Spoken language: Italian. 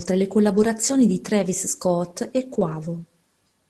le collaborazioni di Travis Scott e Quavo.